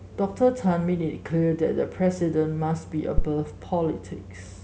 Doctor Tan made it clear that the president must be above politics